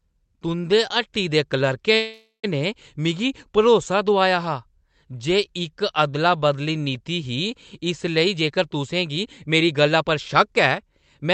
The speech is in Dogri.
तुंʼदी हट्टी दे क्लर्कै ने मिगी भरोसा दोआया हा जे इकअदला-बदली नीति ही इस लेई जेकर तुसें गी मेरी गल्ला पर शक्क ऐ,